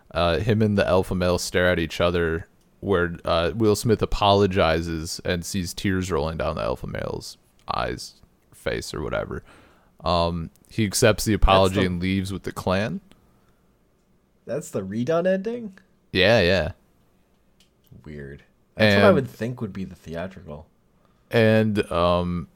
Uh, him and the alpha male stare at each other, where uh, Will Smith apologizes and sees tears rolling down the alpha male's eyes, face, or whatever. Um, he accepts the apology the, and leaves with the clan. That's the redone ending. Yeah, yeah. Weird. That's and, what I would think would be the theatrical. And um,